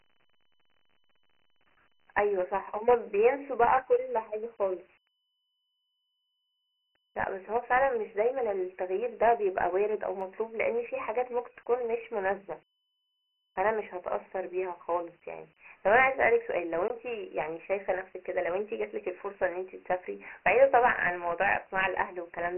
ايوه صح هما بينسوا بقى كل حاجة خالص لا بس هو فعلا مش دايما التغيير ده بيبقى وارد او مطلوب لان في حاجات ممكن تكون مش مناسبة فانا مش هتأثر بيها خالص يعني طب انا عايز اسألك سؤال لو انت يعني شايفة نفسك كده لو انت جاتلك الفرصة ان انت تسافري بعيدة طبعا عن موضوع اقناع الاهل والكلام